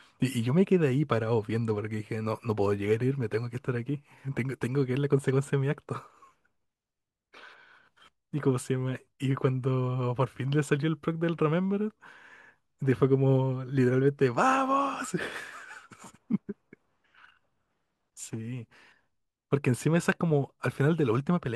Y, y yo me quedé ahí parado viendo porque dije, no, no puedo llegar a irme, tengo que estar aquí. Tengo, tengo que ver la consecuencia de mi acto. Y como se llama, y cuando por fin le salió el proc del Remember, fue como literalmente, ¡vamos! Sí, porque encima esa es como al final de la última